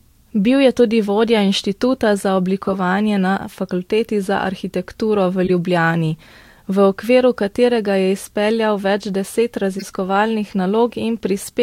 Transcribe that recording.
Bil je tudi vodja inštituta za oblikovanje na Fakulteti za arhitekturo v Ljubljani, v okviru katerega je izpeljal več deset raziskovalnih nalog in prispeval